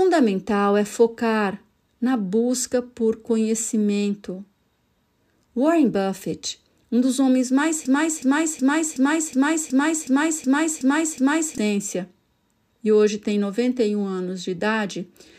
fundamental é focar na busca por conhecimento. Warren Buffett, um dos homens mais adolescência, e hoje tem 91 anos de idade,